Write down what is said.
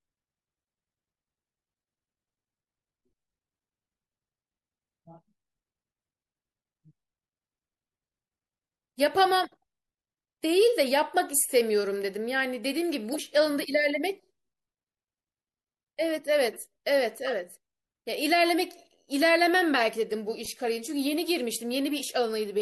Yapamam değil de yapmak istemiyorum dedim. Yani dediğim gibi bu iş alanında ilerlemek Evet evet evet evet. Ya ilerlemek ilerlemem belki dedim bu iş kariyeri. Çünkü yeni girmiştim. Yeni bir iş alanıydı